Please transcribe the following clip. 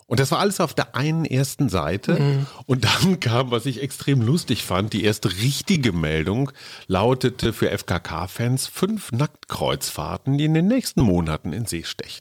Und das war alles auf der einen ersten Seite. Mhm. Und dann kam, was ich extrem lustig fand, die erste richtige Meldung lautete für FKK-Fans fünf Nacktkreuzfahrten, die in den nächsten Monaten in See stechen.